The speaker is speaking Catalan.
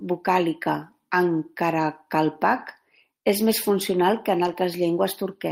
vocàlica en Karakalpak és més funcional que en altres llengües